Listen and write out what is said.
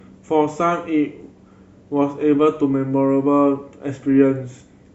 for some it was able to memorable experience